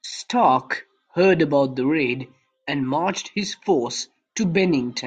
Stark heard about the raid and marched his force to Bennington.